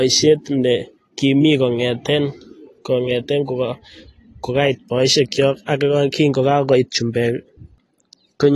boishet ne kimii kongeten kongeten koka kokait boishek kyok ak yekai kin kokakoit chumbek ih konyo